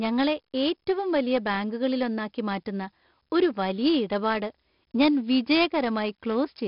ഞങ്ങളെ ഏറ്റവും വലിയ ബാങ്കുകളിലൊന്നാക്കി മാറ്റുന്ന ഒരു വലിയ ഇടപാട് ഞാൻ വിജയകരമായി ക്ലോസ് ചെയ്തു.